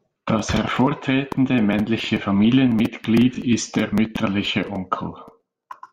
Das hervortretende männliche Familienmitglied ist der mütterliche Onkel.